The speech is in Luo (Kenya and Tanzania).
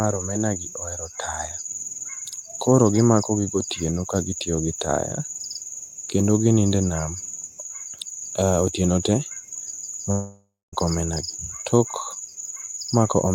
mar omena go ohero taya, koro gimako gi gotieno ka gitiyo gi taya, kendo ginindo e nam otieno te mondo omena gi. Tok mako